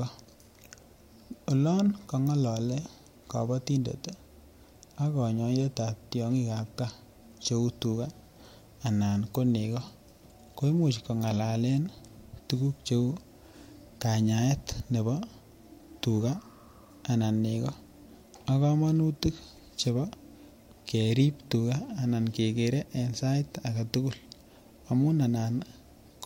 olon kongolole kabatindet ak kanyoindet ab gaa cheu tuga anan ko nego ko Imuch ko ngalalen tuguk cheu kanyaet nebo tuga anan nego ak kamanutik chebo kerib tuga anan kegere en sait age tugul amun anan